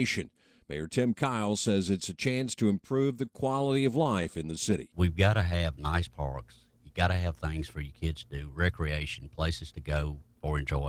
Mayor Tim Kyle says it's a chance to improve the quality of life in the city. We've got to have nice parks. You got to have things for your kids to do, recreation, places to go for enjoyment